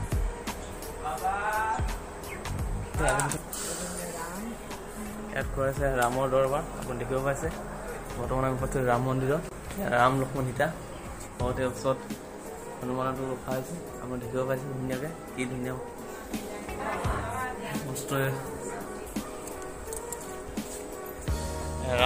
ইয়াত কৈ আছে ৰামৰ দৰবাৰ আপুনি দেখিব পাইছে বৰ্তমান আমি উপস্থিত ৰাম মন্দিৰত ৰাম লক্ষ্মণ সীতা লগতে ওচৰত হনুমানতো ৰখা হৈছে আপুনি দেখিব পাইছে ধুনীয়াকৈ কি ধুনীয়া বস্তুৱে